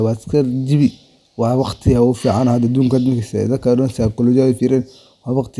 filanayn, sidaas awgeed farsamooyinka casrika ah ee lagu qodo waxay ka kooban yihiin